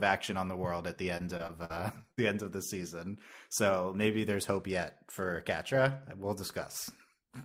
action on the world at the end of, uh, the end of the season. So maybe there's hope yet for Catra. We'll discuss.